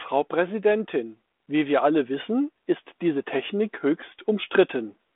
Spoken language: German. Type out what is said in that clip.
Frau Präsidentin! Wie wir alle wissen, ist diese Technik höchst umstritten.